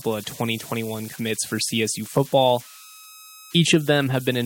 of 2021 commits for CSU football. Each of them have been